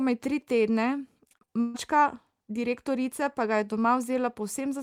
komaj tri tedne, mačka direktorice pa ga je doma vzela povsem za